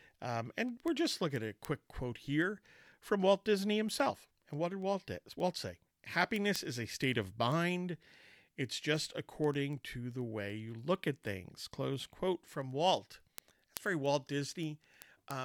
Um, and we're just looking at a quick quote here from Walt Disney himself. And what did Walt, Walt say? Happiness is a state of mind it's just according to the way you look at things. Close quote from Walt. That's very Walt Disney. Um,